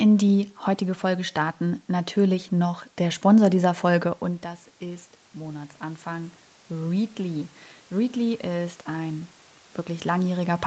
in die heutige Folge starten, natürlich noch der Sponsor dieser Folge und das ist Monatsanfang Readly. Readly ist ein wirklich langjähriger